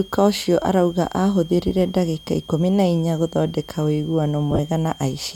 nduka ũcio arauga ahũthĩrire ndagĩka ikumi na inya gũthonndeka ũiguano mwega na aici